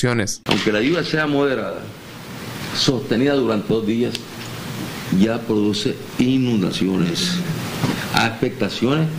afectaciones. Aunque la lluvia sea moderada, sostenida durante dos días ya produce inundaciones, afectaciones